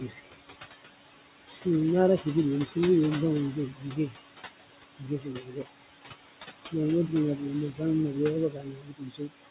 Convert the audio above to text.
bgiisi. Sii ñaara sigid wommu, sigid wommu fan ma ngiisi, win giisi, win giisi bñege. Dong wee tínga nyaati bembe, wii ttin sów,